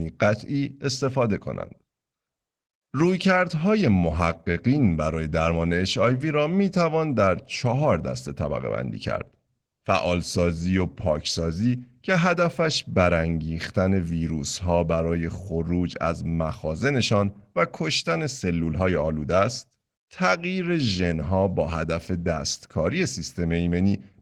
قطعی استفاده کنند. رویکردهای محققین برای درمان HIV را می در چهار دسته طبقه بندی کرد. فعالسازی و پاکسازی که هدفش برانگیختن ویروس ها برای خروج از مخازنشان و کشتن سلول های آلوده است. تغییر ژنها با هدف دستکاری سیستم ایمنی